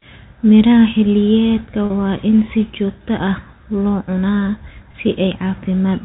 Miraha xilliyeedka waa in si joogto ah loo cunaa si ay caafimaad